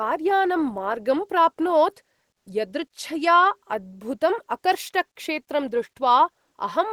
कार्यानं मार्गं प्राप्नोत्, यदृच्छया अद्भुतम् अकर्ष्टक्षेत्रं दृष्ट्वा अहं